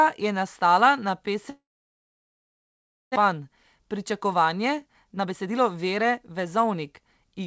je nastala na pesem Zupan, Pričakovanje na besedilo Vere Vezovnik,